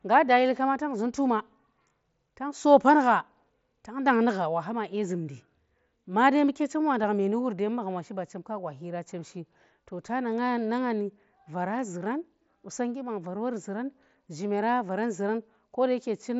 nga da ye likama tang zuntuma, tang sopan gha, tang ndakh meeni wur dai mbu magham wa she ba chem ke gwa khira chem shi to tana nana nga ni vaara zuran qusongnggi bang var wor zuran zhimara vaaran zuran kodayake chi